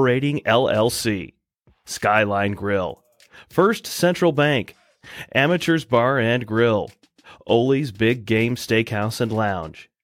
Operating LLC, Skyline Grill, First Central Bank, Amateurs Bar and Grill, Ole's Big Game Steakhouse and Lounge,